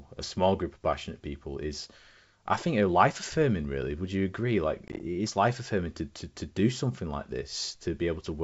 a small group of passionate people, is I think life affirming. Really, would you agree? Like it is life affirming to, to, to do something like this, to be able to